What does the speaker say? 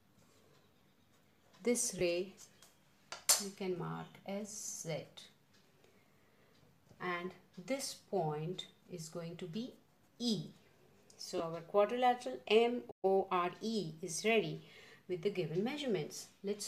this ray you can mark as Z and this point is going to be E. So our quadrilateral MORE is ready with the given measurements. Let's